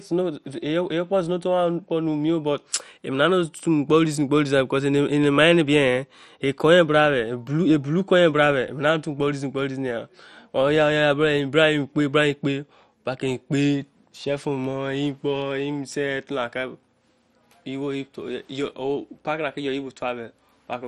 mi kpo renson kpo reason ya. bulon ku bra me kpo reason ya. pa- ke kpe, yoi